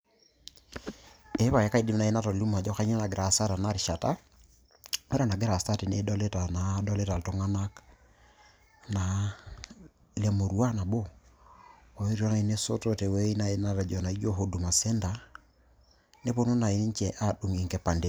Epae kaidim naaji natolimuo ajo kanyioo nagira aasa tena rishata ore enagira aasa tene idoilta naa ,adolita iltung'anak aa ilemurua nabo leyetuo naaji nesoto tewueji naijio huduma center neponu naaji ninche aadung inkipandeni,